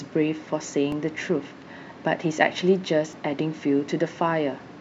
brave for saying the truth but he's actually just adding fuel to the fire